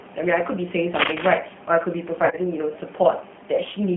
I mean I could be saying something right or I could be providing you know support that she needed